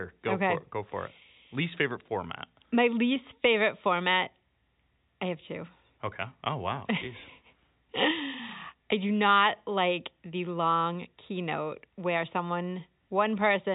Go okay. for it. Go for it. Least favorite format. My least favorite format. I have two. Okay. Oh wow. Jeez. I do not like the long keynote where someone one person